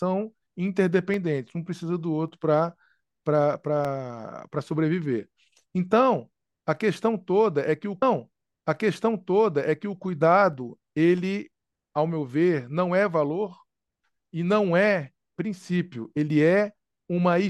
são interdependentes. Um precisa do outro para sobreviver. Então, a questão toda é que o cuidado, ele, ao meu ver, não é valor e não é princípio, ele é uma